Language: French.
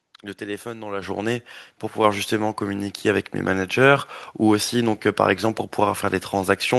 de téléphone dans la journée pour pouvoir justement communiquer avec mes managers ou aussi donc euh, par exemple pour pouvoir faire des transactions